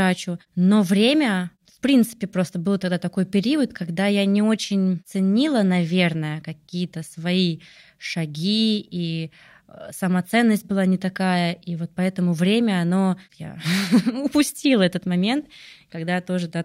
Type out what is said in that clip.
трачу. Но время в принципе, просто был тогда такой период, когда я не очень ценила, наверное, какие-то свои шаги и Э, самоценность была не такая, и вот поэтому время, оно... Я упустила этот момент, когда тоже да,